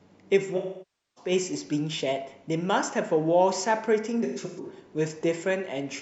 if space is being shared they must have a wall separating the two with different